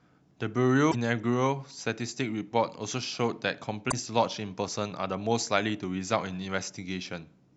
the bureau inaugural statistic report also showed that complaints lodged in person are the most likely to result in investigation